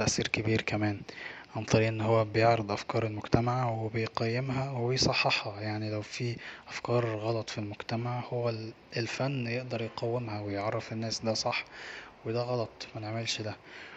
تأثير كبير كمان عن طريق أن هو بيعرض افكار المجتمع وبيقيمها وبيصححها يعني لو في افكار غلط في المجتمع هو الفن يقدر يقومها ويعرف الناس دا صح ودا غلط منعملش دا